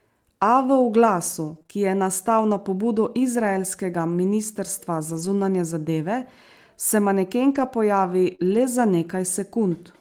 A v oglasu, ki je nastal na pobudo izraelskega ministrstva za zunanje zadeve, se manekenka pojavi le za nekaj sekund.